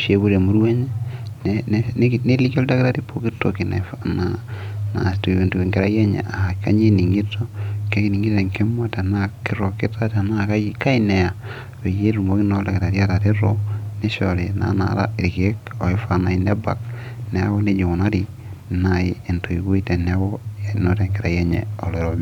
oshi epuo te murua enye naa neliki oldakitari poki natiu enkerai enye aa kanyio eninng'ito kening'ito enkima tenaa kirrokita tenaa kaji neya peyie etumoki naa oldakitari atareto nishori naa naara irkeek oifaa naaji nebak neeku nejia ikunari naaji entoiwuoi teneeku enoto enkerai enye oloirobi.